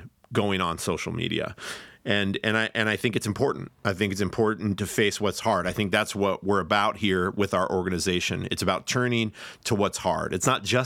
going on social media and and I and I think it's important. I think it's important to face what's hard. I think that's what we're about here with our organization. It's about turning to what's hard. It's not just